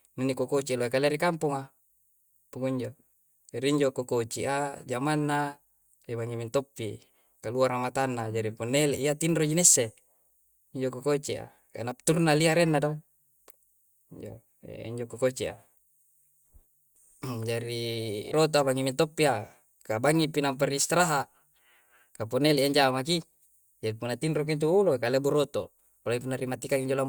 Inni kokoci'a lohe kalea ri kamponga, pakunjo. Jari injo kokoci'a, jamanna e bangngi mintoppi na luara matanna. Jari punna ele'a iyya, tinro ji na isse, injo kokoci'a. Nokturnal iyya arenna do. injo kokoci'a. jariii buroto'a bangngi mintoppia. Ka bangngi pi nampa ri istrahat. Ka punna ele'iyya, anjamaki. Jari punna tinro ki intu, uuwh lohe kalea' buroto'. Apalagi punna rimatikangi injo